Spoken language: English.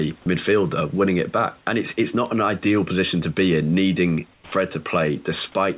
midfielder winning it back. And it's it's not an ideal position to be in, needing Fred to play despite